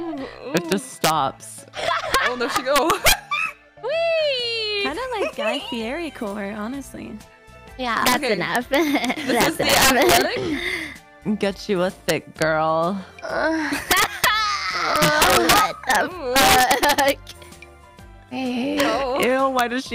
ooh. It just stops. oh there she go. Wee! Kind of like Guy Fieri core, honestly. Yeah. That's okay. enough. This That's is enough. the athletic. Get you a thick girl what the fuck? Ew, why does she